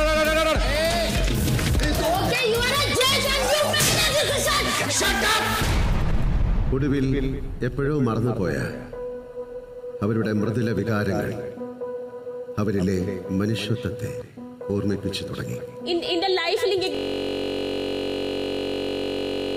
ഒടുവിൽ എപ്പോഴോ മറന്നുപോയ അവരുടെ മൃദുല വികാരങ്ങൾ അവരിലെ മനുഷ്യത്വത്തെ ഓർമ്മിപ്പിച്ചു തുടങ്ങി എനിക്ക്